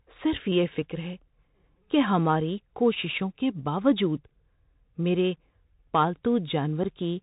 صرف یہ فکر ہے کہ ہماری کوششوں کے باوجود، میرے پالتو جانور کی